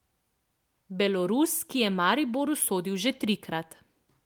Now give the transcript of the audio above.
Belorus, ki je Mariboru sodil že trikrat.